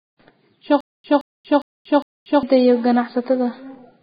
Shaqo iyo ganacsatada.